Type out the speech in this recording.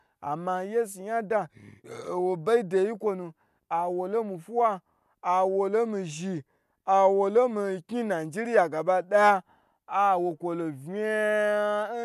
ama yesu nya da owo bai de inkwo nu awolo nmi fiwa, awolo nmi zhin, awo lo inmizhi in mikni nigeria gabadaye vnayan